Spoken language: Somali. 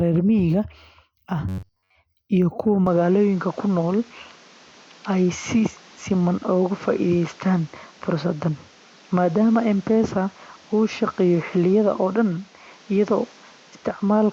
reer miyiga ah iyo kuwa magaalooyinka ku nool ay si siman uga faa’iidaystaan fursadahan, maadaama M-Pesa uu shaqeeyo xilliyada oo dhan, iyadoo isticmaalka